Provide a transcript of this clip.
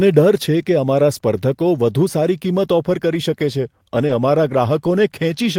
ડર છે કે અમારા સ્પર્ધકો વધુ સારી કિંમત ઓફર કરી શકે છે અને અમારા ગ્રાહકોને ખેંચી